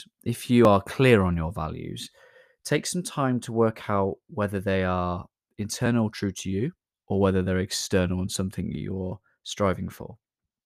if you are clear on your values, take some time to work out whether they are internal, true to you, or whether they're external and something you're striving for.